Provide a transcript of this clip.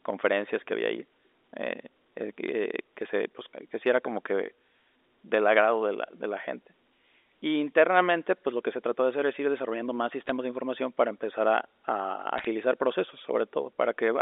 conferencias que había ahí, eh, eh, que, se, pues, sí era como que del agrado de la, de la gente. Y internamente, pues lo que se trató de hacer es ir desarrollando más sistemas de información para empezar a, agilizar procesos, sobre todo, para que